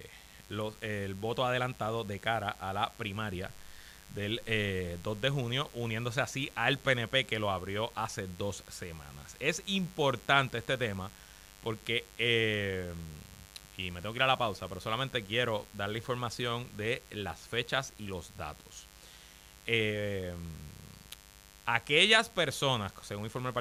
el voto adelantado de cara a la primaria del 2 eh, de junio, uniéndose así al PNP que lo abrió hace dos semanas. Es importante este tema porque, eh, y me tengo que ir a la pausa, pero solamente quiero darle información de las fechas y los datos. Eh, aquellas personas, según informe el